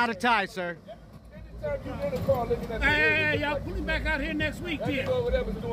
a tie, sir. Hey, hey, hey, y'all put me back out here next week, then.